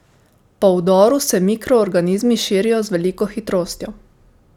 Po vdoru, se mikroorganizmi širijo z veliko hitrostjo.